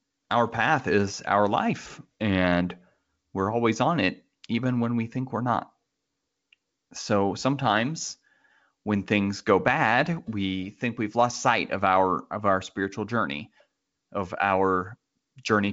our path is our life and we're always on it, even when we think we're not. So sometimes when things go bad, we think we've lost sight of our of our spiritual journey, of our journey